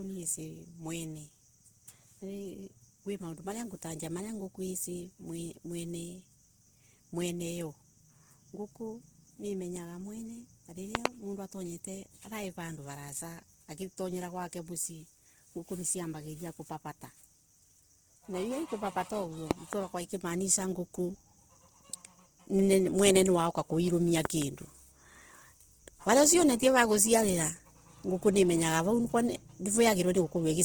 niici mwene kwi maundu maria ngutaja maria nguku ici mwmenemwene yo. Nguku nii menyaga mwene tariria mundu atonyete araii vandu varaca agitonyera gwake mucii. nguku niciambagiriria kupapata. Nariria ikupapata uguo ikaragwa Ikimaanisha nguku mwene niwauka kuirumia kindu. Varia ucionetie va guciarira nguku niimenyaga vau nivo yagirirwe gukorwo